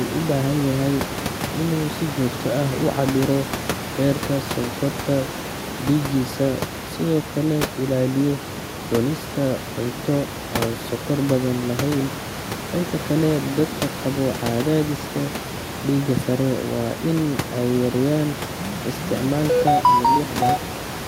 u baahan yahay inuu si joogto ah u cabbiro heerka sonkorta dhiiggiisa, sidoo kalena ilaaliyo cunista cunto aan sonkor badan lahayn. Dhanka kale, dadka qaba cadaadiska dhiigga sare waa in ay yareeyaan isticmaalka milixda